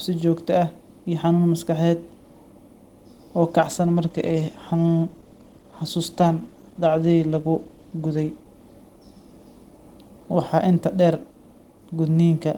joogto ah, iyo xanuun maskaxeed oo kacsan marka ay xusuustaan dhacdadii lagu guday. Waxaa intaa